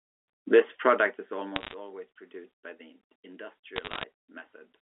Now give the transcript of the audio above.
This product is almost always produced by the industrialized method.